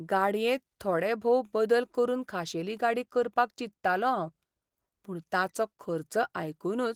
गाडयेंत थोडेभोव बदल करून खाशेली गाडी करपाक चिंत्तालों हांव. पूण ताचो खर्च आयकूनच